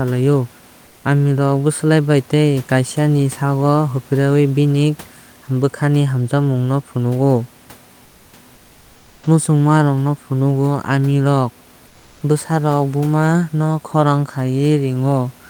salaio. Aaming rok bwslai bai tai kaaisa ni saago hupreui bini bwkhani hamjaakmung phunugo. Khorang kotor khai chirikhókmarok bongni muchungmarokno phunugo. Aaming bwsa rok buma no khorang khaiui ringo.